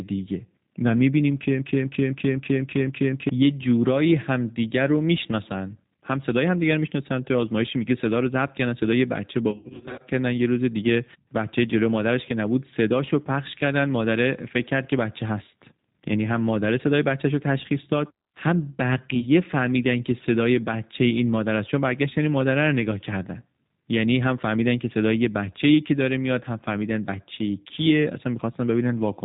دیگه و میبینیم که یه جورایی همدیگر رو میشناسن هم صدای هم دیگر میشناسن توی آزمایشی میگه صدا رو ضبط کردن صدای بچه بابونی رو ضبط کردن یه روز دیگه بچه جلو مادرش که نبود صداشو پخش کردن مادره فکر کرد که بچه هست یعنی هم مادر صدای بچهش رو تشخیص داد هم بقیه فهمیدن که صدای بچه این مادر است چون برگشتن این یعنی مادره رو نگاه کردن یعنی هم فهمیدن که صدای بچه ای که داره میاد هم فهمیدن بچه ای کیه اصلا میخواستن ببینن واکنش